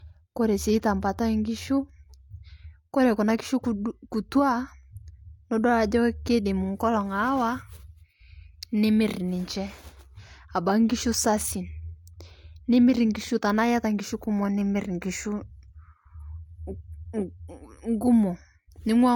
kore sii tabata eekishu kore kuna kishu kutua nudoi ajo keidem nkolong haawa nimer ninche abaki nkishu sasin, nimir nkishu tanaa iyataa nkishu kumoo nimr kishu kumoo nung'ua